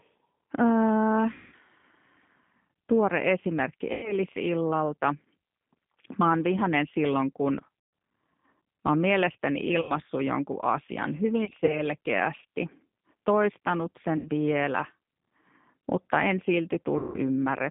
Äh, tuore esimerkki eilisillalta. Mä oon vihanen silloin, kun mä oon mielestäni ilmassut jonkun asian hyvin selkeästi, toistanut sen vielä – mutta en silti tule ymmärretyksi.